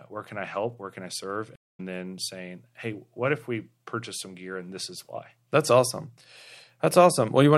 where can I help? Where can I serve? And then saying, hey, what if we purchase some gear and this is why? That's awesome. That's awesome. Well, you want